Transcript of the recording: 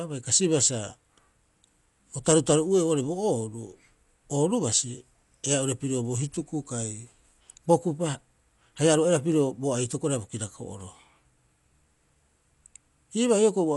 a bai kasibaa sa o tarutaru'ueu oo'ore bo ooru, ooru basi ea'ure pirio bo hituku kai bo kupa. Haia oru aira pirio bo aitokoro haia bo kirako'oro. Iibaa hioko'i ua